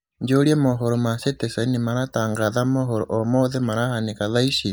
njūrie mohoro ma citizen nimaratangatha mohoro o mothe marahanīka thaa ici